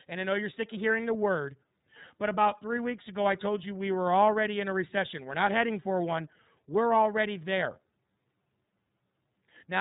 and I know you're sick of hearing the word. But about three weeks ago, I told you we were already in a recession. We're not heading for one, we're already there.